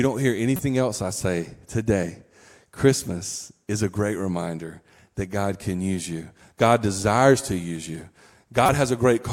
don't hear anything else I say today, Christmas is a great reminder that God can use you. God desires to use you. God has a great